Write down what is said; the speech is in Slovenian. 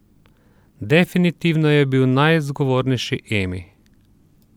Definitivno je bil najzgovornejši Emi.